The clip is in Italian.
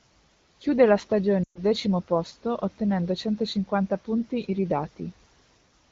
Chiude la stagione decimo posto, ottenendo centocinquanta punti iridati.